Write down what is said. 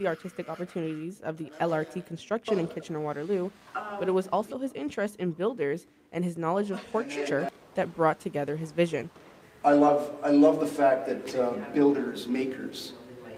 the artistic opportunities of the LRT construction in Kitchener Waterloo, but it was also his interest in builders and his knowledge of portraiture that brought together his vision. I love, I love the fact that uh, builders, makers,